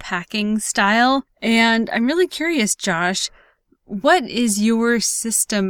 packing style. And I'm really curious, Josh, what is your system